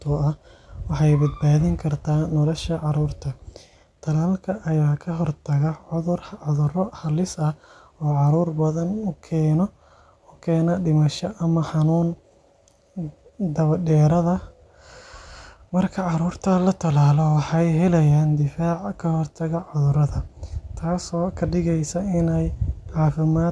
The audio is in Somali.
ah waxay badbaadin kartaa nolosha carruurta. Talaalka ayaa ka hortaga cuduro halis ah oo caruur badan u keena dhimasho ama xanuun daba-dheeraada. Marka carruurta la tallaalo, waxay helayaan difaac ka hortagaya cudurada, taasoo ka dhigaysa inay caafimaad